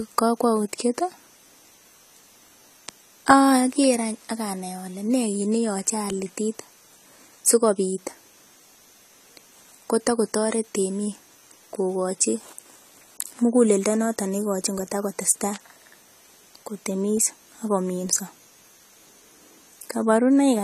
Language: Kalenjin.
kokwoutiet ih oker any ak anai ole nee kit neoche alitit sikobit kotokotoret temiik kokochi muguleldo noton neigochin kotokotestaa kotemis ak kominso kaborunoik